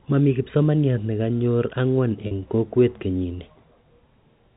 Momii kipsomanyat negonyor ang'wan en kokweet kenyini